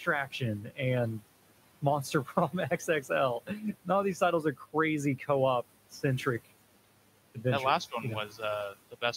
Extraction, and Monster Prom XXL. None all these titles are crazy co-op centric adventure. That last one you know. was uh, the best one out